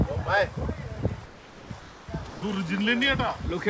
ओ दूर जिन लेनी हटा लोखे